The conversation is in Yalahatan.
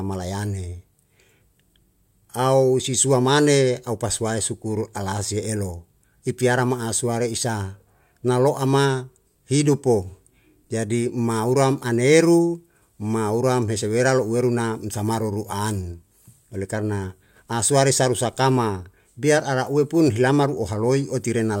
malayane au sisua mane au pasuae sukuru alasi elo i piara ma'suare isa nalo'ama hidupo, jadi ma uram aneru ma uram hese wera lo'ueru na msamaru ru an. Oleh karna asua risa rusa kama biar arau'e pun hilama ru'o haloi oti rena